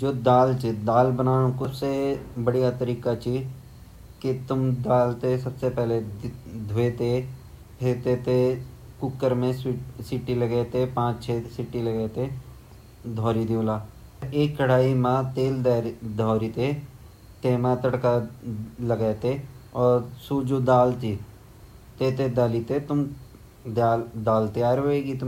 मासुरे दाल जु ची उ हमा खेतु मा वोनी हल लगे ते वे मसूर बोना ता वेमाबे हामु दाल मिलन अर वे दाल मिलना बाद हम वेते पाकोल, पाकोंडो ते वे दाल ते हम कुकर मा पाणी मा द्वे-धा ते आपा हिसाब से पाणी लगेते ऊबान रखन अर मसूरे दाल माँ ज़्यादा से ज़्यादा द्वी या तीन सीटी मान अर बस इन पके पुके ते वेमा तड़का लगे दयोंड जेगा हिसाब से जु जन तड़का खान आपा हिसाब से अछू से तड़का लगे ते नमक वगेरा डाल के खे